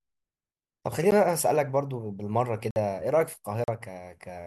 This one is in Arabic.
طب خليني بقى اسالك برضو بالمره كده ايه رايك في القاهره ك... ك...